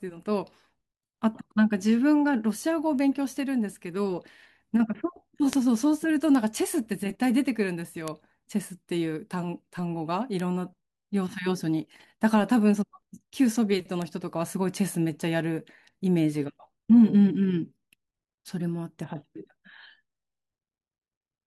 ていうのと、あとなんか自分がロシア語を勉強してるんですけど、なんかそうそうそうそう、そうするとなんかチェスって絶対出てくるんですよ。チェスっていう単、単語がいろんな要素要素に。だから多分その旧ソビエトの人とかはすごいチェスめっちゃやるイメージが。うんうんうん。それもあって、はい。